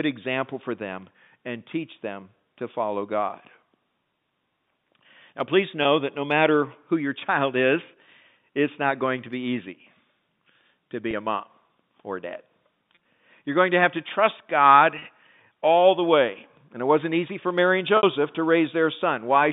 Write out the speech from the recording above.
example for them, and teach them to follow God. Now, please know that no matter who your child is, it's not going to be easy to be a mom or dad. You're going to have to trust God all the way. And it wasn't easy for Mary and Joseph to raise their son. Why